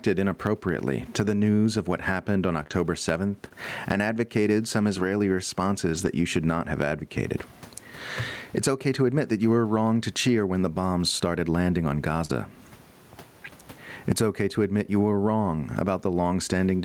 inappropriately to the news of what happened on October 7th and advocated some Israeli responses that you should not have advocated. It's okay to admit that you were wrong to cheer when the bombs started landing on Gaza. It's okay to admit you were wrong about the long standing